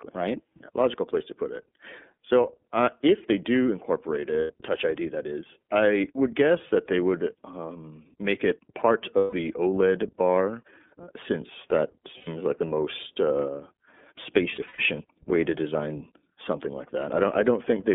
Right. Yeah. Logical place to put it. So uh, if they do incorporate it, Touch ID that is, I would guess that they would um, make it part the OLED bar, uh, since that seems like the most uh, space efficient way to design something like that. I don't I don't think they